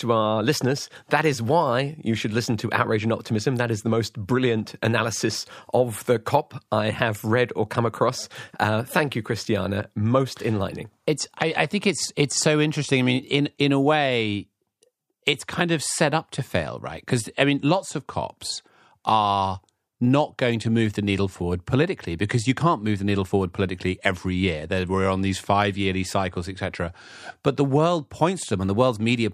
to our listeners. That is why you should listen to Outrage and Optimism. That is the most brilliant analysis of the COP I have read or come across. Uh, thank you, Christiana. Most enlightening. It's. I, I think it's. It's so interesting. I mean, in in a way, it's kind of set up to fail, right? Because I mean, lots of COPs are not going to move the needle forward politically because you can't move the needle forward politically every year. That we're on these five yearly cycles, etc. But the world points to them, and the world's media